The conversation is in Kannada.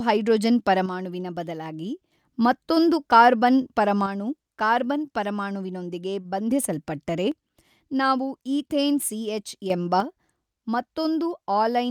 ಹೈಡ್ರೊಜನ್ ಪರಮಾಣುವಿನ ಬದಲಾಗಿ ಮತ್ತೊಂದು ಕಾರ್ಬನ್ ಪರಮಾಣು ಕಾರ್ಬನ್ ಪರಮಾಣುವಿನೊಂದಿಗೆ ಬಂಧಿಸಲ್ಪಟ್ಟರೆ ನಾವು ಈಥೇನ್ ಸಿಎಚ್ ಎಂಬ ಮತ್ತೊಂದು ಆಲೈನ್ ನ್ನು